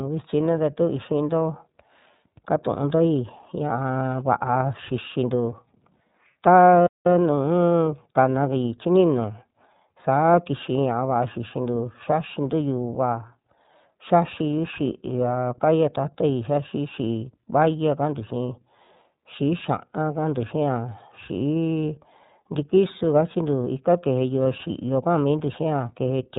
vichi naa tau'ui xinto, katu'unti ñaa vaa xixintu ta nu kanakai chininu, saa kixi ñaa va xixintu xiaxintu yuva, xiaxiyu xi'iva kaya tatai xiaxiu xí'i vaya ka'antu xii, xí'i xia'a kantu xian, xí'i tikisu kachintu, ika keje yuva xiyo ka'a mintu xi'ia, keje